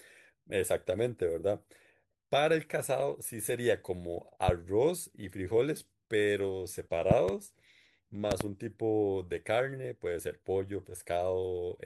exactamente, ¿verdad? Para el casado sí sería como arroz y frijoles, pero separados, más un tipo de carne, puede ser pollo, pescado,